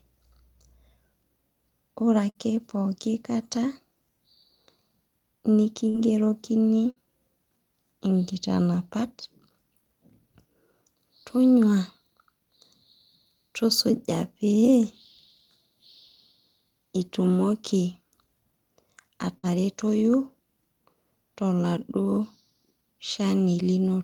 ore ake pooki kata nikingerokini inkitanapat tonyuo tusuja peitumokibataretoi toladuo shani linoto.